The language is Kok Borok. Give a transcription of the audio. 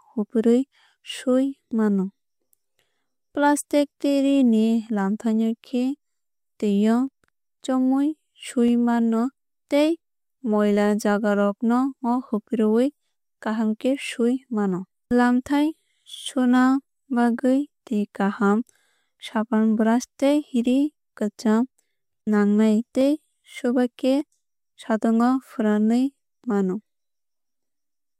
hupre o sui mano. Plastic tei ree ni lamthai no khe tui o chamui sui mano tei moila jaga rok no hupre ui kaham khe sui mano. Lamthai suna bagwui tui kaham sapan brush tei ree kwcham nangnai tei suibaikhe satung o fwranwui mano.